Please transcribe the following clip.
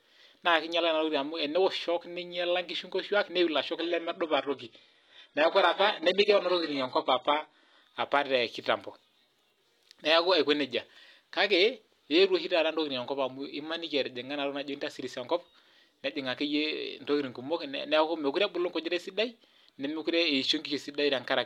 naa keinyala nena tokitin amu tenewuosh shook neinyala enkishu inkuoshuak neyiu ilashok lemedupa aitoki, naaku ore taata nemetii nena tokitin enkop apa te nkitambo. Neaku aikoneja, kake eitio oshi taata ntokitin enkop amu imaniki etijimg'a naa intastris enkop, nejing' ake iyie ntokitin kumok neaku, mekure ebulu nkujit esidai, nemekupre eisho nkiyotin esidai tengaraki